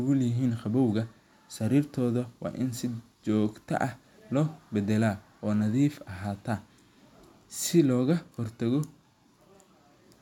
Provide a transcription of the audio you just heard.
unugulyixiin qabowga srirtoda w in si joogto ah obadaa oo nadiif ahata, si